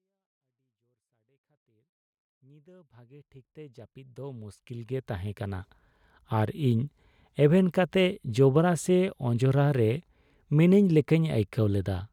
ᱨᱮᱭᱟᱜ ᱟᱹᱰᱤ ᱡᱳᱨ ᱥᱟᱰᱮ ᱠᱷᱟᱹᱛᱤᱨ ᱧᱤᱫᱟᱹ ᱵᱷᱟᱜᱮ ᱴᱷᱤᱠᱛᱮ ᱡᱟᱹᱯᱤᱫᱽ ᱫᱚ ᱢᱩᱥᱠᱤᱞ ᱜᱮ ᱛᱟᱦᱮᱸ ᱠᱟᱱᱟ ᱟᱨ ᱤᱧ ᱮᱵᱷᱮᱱ ᱠᱟᱛᱮ ᱡᱚᱵᱽᱨᱟ ᱥᱮ ᱚᱸᱡᱽᱨᱟ ᱨᱮ ᱢᱤᱱᱟᱹᱧ ᱞᱮᱠᱟᱧ ᱟᱹᱭᱠᱟᱹᱣ ᱞᱮᱫᱟ ᱾